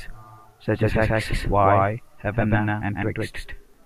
such as Hex, Y, Havannah, and TwixT.